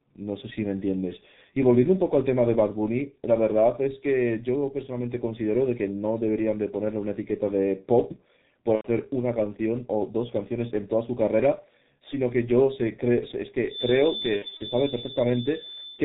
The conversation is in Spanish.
No sé si me entiendes. Y volviendo un poco al tema de Bad Bunny, la verdad es que yo personalmente considero de que no deberían de ponerle una etiqueta de pop por hacer una canción o dos canciones en toda su carrera, sino que yo se cre- se- es que creo que se sabe perfectamente que